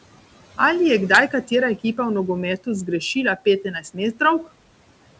Ali je kdaj katera ekipa v nogometu zgrešila pet enajstmetrovk?